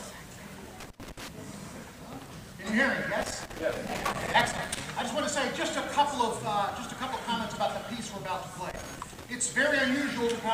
Excellent. I just want to say just a couple of uh, just a couple of comments about the piece we're about to play. It's very unusual to come